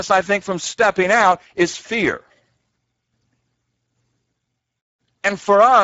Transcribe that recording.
us, I think, from stepping out is fear. And for